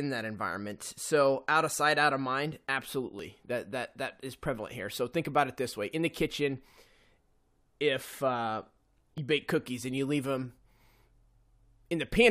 that environment. So out of sight, out of mind, absolutely. That that that is prevalent here. So think about it this way: in the kitchen, if uh, you bake cookies and you leave them in the